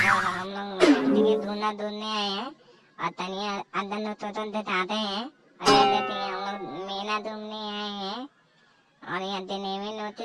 लोग देखिए धुना धुने आए हैं और तनिया अंदर तो तो दिखाते हैं और देते हम लोग मेला धूमने आए हैं और यहाँ देने में नोते